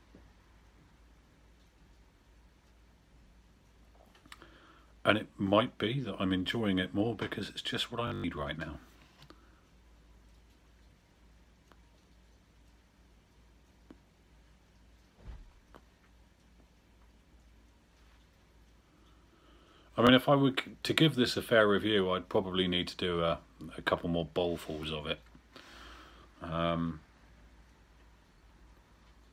And it might be that I'm enjoying it more because it's just what I need right now. I mean, if I were to give this a fair review, I'd probably need to do a, a couple more bowlfuls of it. Um,